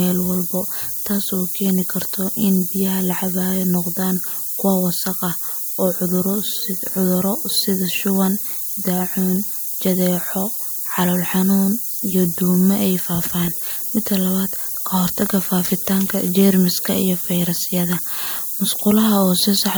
meel walba, taas oo keeni karta in biyaha la cabo ay noqdaan kuwo wasakh ah oo cudurro sida shuban, daacuun, jadeeco calool-xanuun, iyo duumo ay faafaan. Mida labad. Ka hortagga faafitaanka jeermiska iyo fayrasyada Musqulaha oo si sax ah